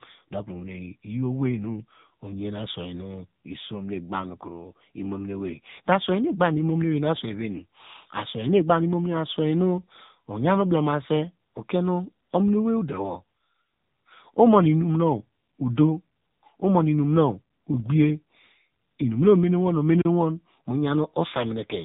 odakro wene yi owenu yan aswei nu igban nu ewei, aswei nu igban nu imominewei iyi aswei nu oyan blemase okie ewei omon inum nu odo, omon inum nu okpiye, inum nu omene wo ome newo moyan osamineke